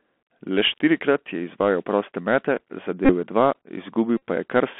Le štirikrat je izvajal proste mete, zadel je dva, izgubil pa je kar